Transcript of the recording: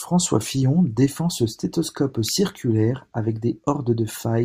François Fillon défend ce stéthoscope circulaire avec des hordes de failles